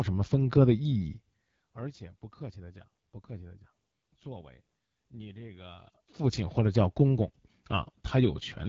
什么分割的意义。而且不客气的讲，不客气的讲，作为你这个父亲或者叫公公啊，他有权